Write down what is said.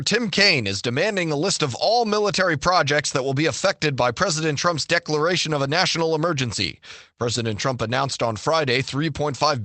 Tim Kaine is demanding a list of all military projects that will be affected by President Trump's declaration of a national emergency. President Trump announced on Friday $3.5